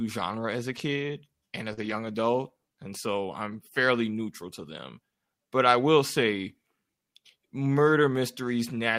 genre as a kid and as a young adult, and so I'm fairly neutral to them. But I will say, murder mysteries